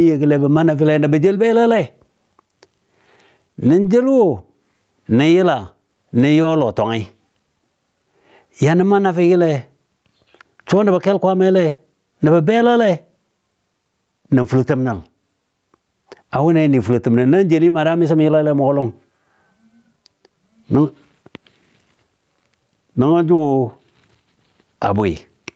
yegɔle nə maa nafigɔle nə jel wo nən yəla nən yɔ a lɔtwangɨ ya nən ma nafigɔle suwa nəbɔ kel Kwaamaile nəbɔ belale nən fulotəm nəl. A wʊni a ni fulotəm nale nan jeli mana miso mə yəlale mʊgɔ lɔng. Nən- nəngo jʊ a bwɨ,